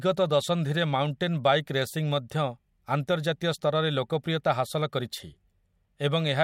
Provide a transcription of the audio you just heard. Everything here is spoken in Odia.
ବିଗତ ଦଶନ୍ଧିରେ ମାଉଣ୍ଟେନ୍ ବାଇକ୍‌ ରେସିଂ ମଧ୍ୟ ଆନ୍ତର୍ଜାତୀୟ ସ୍ତରରେ ଲୋକପ୍ରିୟତା ହାସଲ କରିଛି ଏବଂ ଏହା